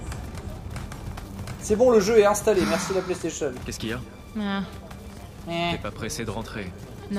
C'est bon, le jeu est installé, merci la PlayStation. Qu'est-ce qu'il y a ah. Eh. T'es pas pressé de rentrer